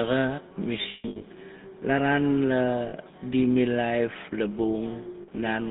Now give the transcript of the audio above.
daxa, masing la raan la di milaif labung, naan